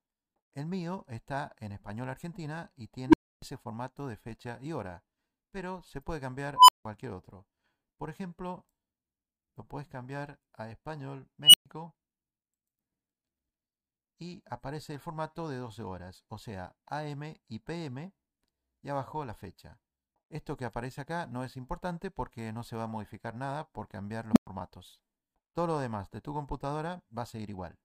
El mío está en español Argentina y tiene ese formato de fecha y hora, pero se puede cambiar cualquier otro. Por ejemplo, lo puedes cambiar a español México y aparece el formato de 12 horas, o sea, AM y PM y abajo la fecha. Esto que aparece acá no es importante porque no se va a modificar nada por cambiar los formatos. Todo lo demás de tu computadora va a seguir igual.